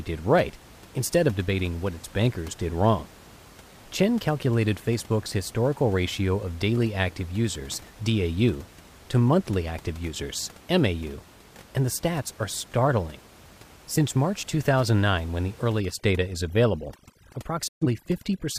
did right instead of debating what its bankers did wrong. Chen calculated Facebook's historical ratio of daily active users, DAU, to monthly active users, MAU, and the stats are startling. Since March 2009, when the earliest data is available, approximately 50%